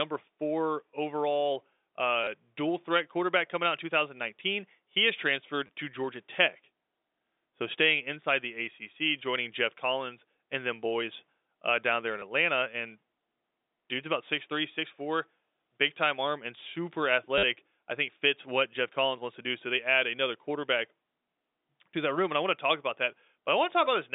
number four overall uh, dual threat quarterback coming out in 2019. He has transferred to Georgia Tech. So staying inside the ACC, joining Geoff Collins and them boys uh, down there in Atlanta. And dude's about 6'3, 6'4, big time arm and super athletic. I think fits what Geoff Collins wants to do. So they add another quarterback to that room, and I want to talk about that. But I want to talk about this